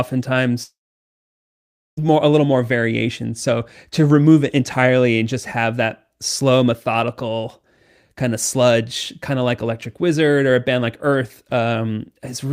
Oftentimes, more, a little more variation. So to remove it entirely and just have that slow, methodical kind of sludge, kind of like Electric Wizard or a band like Earth, um, is